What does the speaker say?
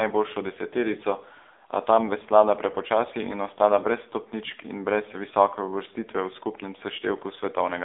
najboljšo deseterico, a tam veslala prepočasi in ostala brez stopničk in brez visoke uvrstitve v skupnem seštevku svetovnega